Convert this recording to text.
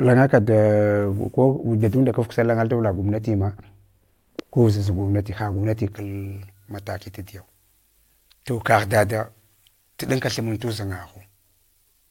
langaka da koda lhundunda kafkusal langal darla gwamnatima kuvusas gwamnati ha gwamnati kal mati taiyau. To kagh dada tuɗanka thumung tuʒangaghu,